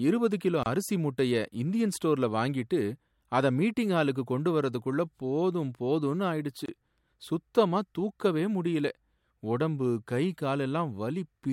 இருபது கிலோ அரிசி மூட்டைய இந்தியன் ஸ்டோர்ல வாங்கிட்டு அத மீட்டிங் ஹாலுக்கு கொண்டு வரதுக்குள்ள போதும் போதும்னு ஆயிடுச்சு. சுத்தமா தூக்கவே முடியல உடம்பு, கை காலெல்லாம் வலி